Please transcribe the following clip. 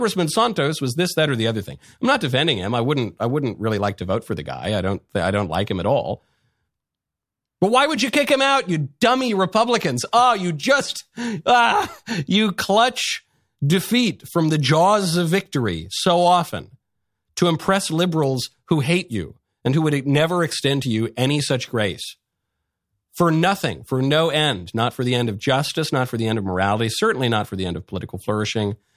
Congressman Santos was this, that, or the other thing. I'm not defending him. I wouldn't. I wouldn't really like to vote for the guy. I don't. I don't like him at all. But why would you kick him out, you dummy Republicans? Oh, you just ah, you clutch defeat from the jaws of victory so often to impress liberals who hate you and who would never extend to you any such grace for nothing, for no end, not for the end of justice, not for the end of morality, certainly not for the end of political flourishing.